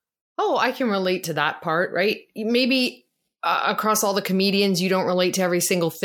oh, I can relate to that part, right? Maybe uh, across all the comedians, you don't relate to every single